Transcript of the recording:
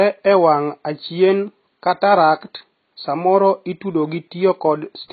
e wang' achien ('cataract') samoro itudo gi tiyo kod